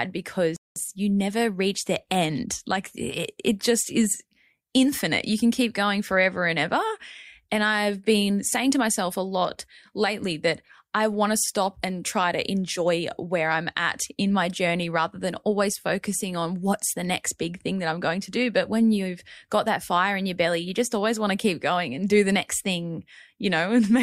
because you never reach the end. Like it, it just is infinite. You can keep going forever and ever. And I've been saying to myself a lot lately that I want to stop and try to enjoy where I'm at in my journey rather than always focusing on what's the next big thing that I'm going to do. But when you've got that fire in your belly, you just always want to keep going and do the next thing, you know. And maybe